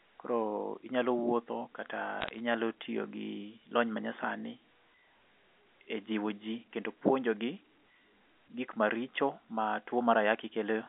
koro inyalo wuotho kata inyalo tiyo gi lony manyasani e jiwo ji kendo puonjogi gik maricho ma tuwo mar ayaki kelo